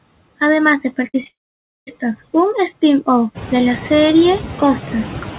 Además, de participar Pista!, un spin-off de la serie Costa!.